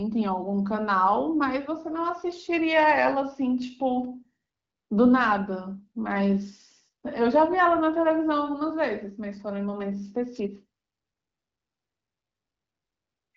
em algum canal, mas você não assistiria ela assim, tipo. do nada, mas eu já vi ela na televisão algumas vezes, mas foram em momentos específicos.